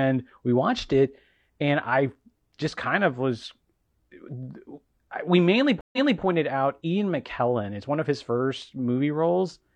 we watched it, and I just kind of was. We mainly pointed out Ian McKellen. It's one of his first movie roles,